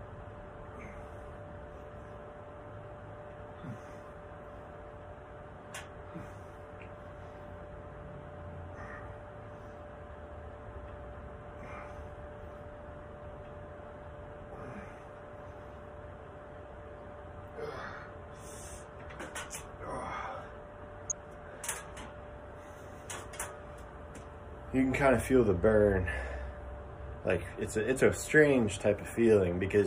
you can kind of feel the burn. Like it's a it's a strange type of feeling because